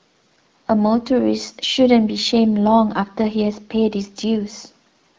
a motorist shouldn't be shamed long after he has paid his dues